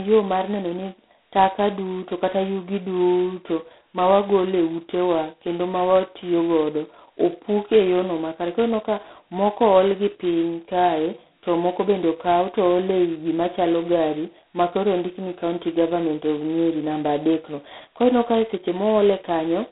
yo mar nenoni taka duto, kata yugi duto ma wagolo e utewa, kata ma watiyogodo, opuk e yono maber. Koro ineno ka moko ool gi piny kae, to moko bende okaw to ool e gima chalo gari, ma kore ondikni County Government of Nyeri, namba adekno. Koro ineno ka seche ma oole kanyo,